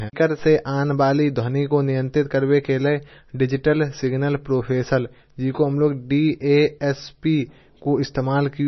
घर से आनेवाली ध्वनि को नियंत्रित करने के लिए हम डिजीटल सिंगल प्रोसेसर का इस्तेमाल